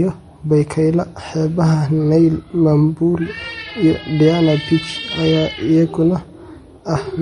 iyo bakaylaha. Xeebaha nyali, Bamburi, iyo Diani Beach ayaa iyaguna ah